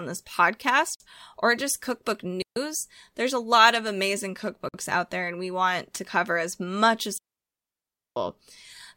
this podcast or just cookbook news. There's a lot of amazing cookbooks out there and we want to cover as much as possible.